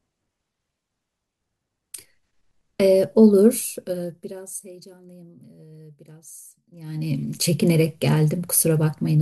Ee, olur, Ee, biraz heyecanlıyım, Ee, biraz yani çekinerek geldim, kusura bakmayın